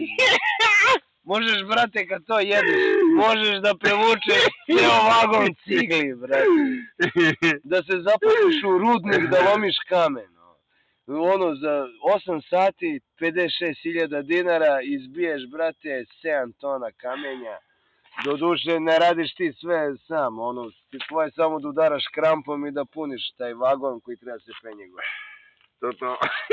Možeš brate kad to jedeš, možeš da prevučeš ceo vagon cigli brate. Da se zapotiš u rudnik da lomiš kamen. Ono za 8 sati 56.000 dinara izbiješ brate 7 tona kamenja. Do duše ne radiš ti sve sam, ono, ti tvoje samo da udaraš krampom i da puniš taj vagon koji treba se penje gore. To to.